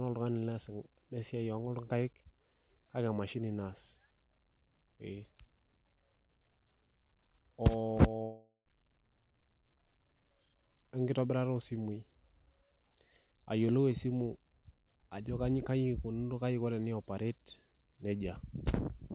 naa oltungani oas esiai onkaik kake emashini naas ee oo ayieolou esimu ajo kai ikununo kai iko teneoperate nejia.